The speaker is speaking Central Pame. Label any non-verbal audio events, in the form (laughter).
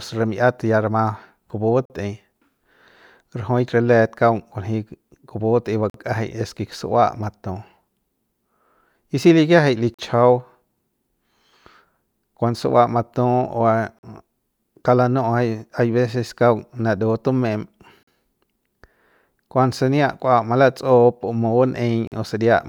pus remiat ya rama kupu bate'ei (noise) rajuik re let kaung kunjei kupu bat'ei bak'ajai esk su'ua matu y si likiajai lishajau kuanso su'ua matu kalanu'u ay ay veces kaung naru tume'em kuanse sania kua malatsu'up o mubun'eiñ o saria